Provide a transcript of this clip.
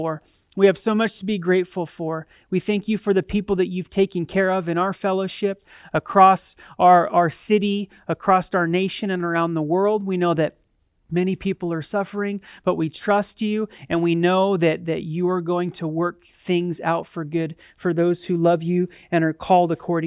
for. We have so much to be grateful for. We thank you for the people that you've taken care of in our fellowship, across our, our city, across our nation, and around the world. We know that Many people are suffering, but we trust you and we know that, that you are going to work things out for good for those who love you and are called according